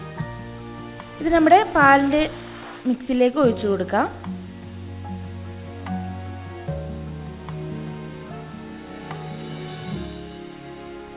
ഇത് നമ്മുടെ പാലിൻ്റെ മിക്സിലേക്ക് ഒഴിച്ചു കൊടുക്കുക